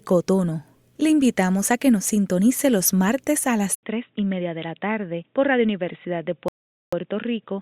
Ecotono. Le invitamos a que nos sintonice los martes a las tres y media de la tarde por Radio Universidad de Puerto Rico